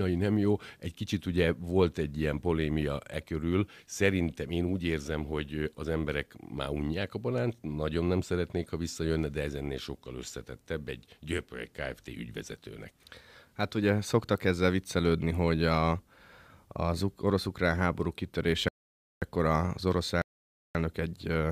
nem jó. Egy kicsit ugye volt egy ilyen polémia e körül. Szerintem én úgy érzem, hogy az emberek már unják a banánt, nagyon nem szeretnék, ha visszajönne, de ez ennél sokkal összetettebb egy gyöpöly Kft. ügyvezetőnek. Hát ugye szoktak ezzel viccelődni, hogy a, az orosz-ukrán háború kitörésekor az orosz elnök egy